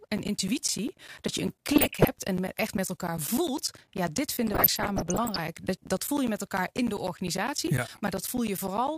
en intuïtie. Dat je een klik hebt en echt met elkaar voelt. Ja, dit vinden wij samen belangrijk. Dat, dat voel je met elkaar in de organisatie. Maar dat voel je vooral